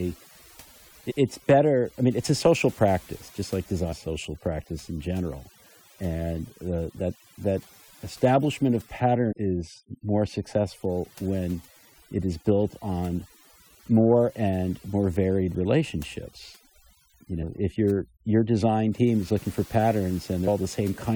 a it, it's better. I mean, it's a social practice, just like design social practice in general, and the, that that establishment of patterns is more successful when it is built on more and more varied relationships. You know, if your your design team is looking for patterns and they're all the same kind